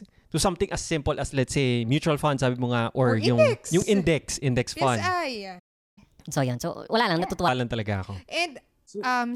to something as simple as, let's say, mutual fund, sabi mo nga, or, or oh, yung, index. yung index, index fund. Yes, So, yun. So, wala lang. Yeah. Natutuwa lang talaga ako. And, um,